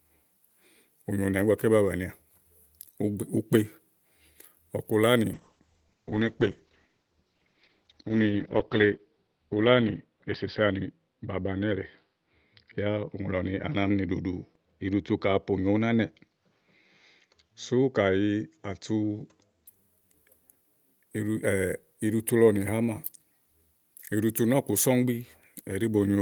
ù nyonìà ígbɔké ba bànìà ùú kpe ɔku ulánì, ú né kpèè, úni ɔkle ulánì èsèse ànì ba ba nélèe yá ù ŋlɔ ni à nà mini ɖùɖù iɖutu ka à ponyo ú ná nɛ̀ɛ sú kàyi à tu iɖu iɖutu lɔ nì hàá mà, iɖutu nɔ́ɔ̀ku sɔ̀ŋgbí ɛɖí bo nyo